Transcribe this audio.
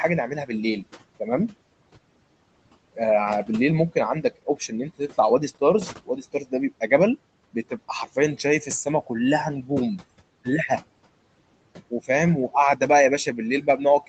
حاجه نعملها بالليل تمام آه، بالليل ممكن عندك اوبشن ان انت تطلع وادي ستارز وادي ستارز ده بيبقى جبل بتبقى حرفيا شايف السماء كلها نجوم كلها وفاهم وقعده بقى يا باشا بالليل بقى بنقعد